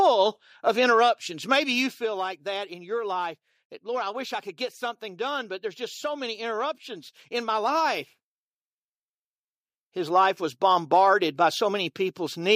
full of interruptions. Maybe you feel like that in your life. Lord, I wish I could get something done, but there's just so many interruptions in my life. His life was bombarded by so many people's